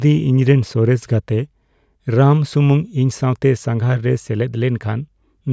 ᱤᱧᱨᱮᱱ ᱥᱚᱨᱮᱥ ᱜᱟᱛᱮ ᱨᱟᱢ ᱥᱩᱢᱩᱝ, ᱤᱧ ᱥᱟᱶᱛᱮ ᱥᱟᱸᱜᱷᱟᱨ ᱨᱮᱭ ᱥᱮᱞᱮᱫ ᱞᱮᱱᱠᱷᱟᱱ ᱾